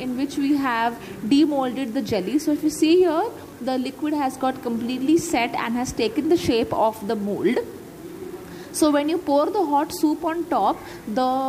in which we have demolded the jelly. So if you see here, the liquid has got completely set and has taken the shape of the mold so when you pour the hot soup on top the